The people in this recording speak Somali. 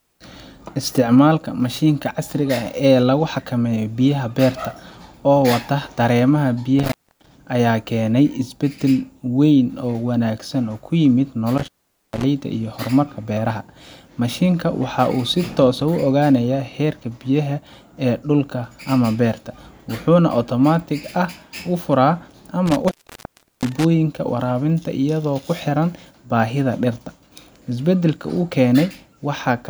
Isticmaalka mashiinkan casriga ah ee lagu xakameeyo biyaha beerta oo wata dareemaha biyaha ayaa keenay isbeddel weyn oo wanaagsan oo ku yimid nolosha beeraleyda iyo horumarka beeraha. Mashiinkan waxa uu si toos ah u ogaanayaa heerka biyaha ee dhulka ama beerta, wuxuuna si otomaatig ah u furaa ama tuubooyinka waraabinta iyadoo ku xiran baahida dhirta. Isbeddelka uu keenay waxaa ka